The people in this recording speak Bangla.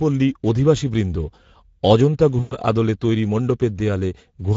পল্লি অধিবাসীবৃন্দ, অজন্তা গুহার আদলে তৈরি মণ্ডপের দেওয়ালে